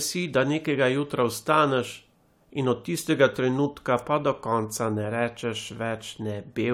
si, da nekega jutra vstaneš in od tistega trenutka pa do konca ne rečeš več ne bev